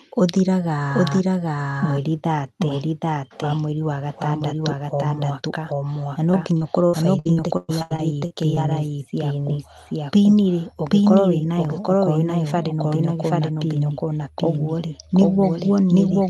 ũthiraga, mweri thate, wa mweri wa gatandatũ o mwaka. Na no nginya ũkorwo ũ file ĩte KRA pini ciaku. Pini-rĩ, ũngĩkorwo wĩ nayo, okorwo wĩna gĩbandĩ no nginya ũkorwo na pini. Kuoguo-rĩ, nĩguo nguonie-rĩ,